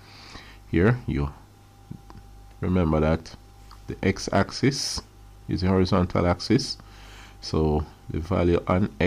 here you remember that the x-axis is the horizontal axis so the value on